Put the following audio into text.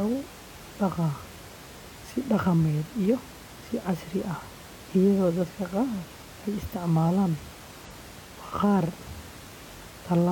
lagu dhaqaa si dhaqameed iyo si casri ah, iyadoo dadka qaar ay isticmaalaan bakhaar, talaal